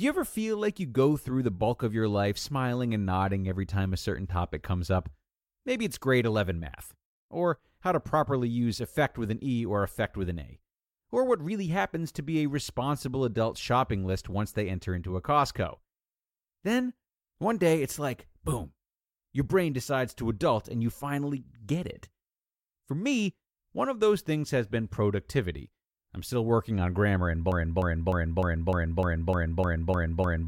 Do you ever feel like you go through the bulk of your life smiling and nodding every time a certain topic comes up? Maybe it's grade 11 math or how to properly use effect with an E or effect with an A, or what really happens to be a responsible adult shopping list once they enter into a Costco. Then, one day, it's like, boom, your brain decides to adult and you finally get it. For me, one of those things has been productivity. I'm still working on grammar and bulk